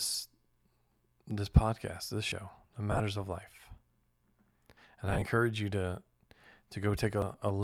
this this podcast, this show, the matters of life. And I encourage you to to go take a, a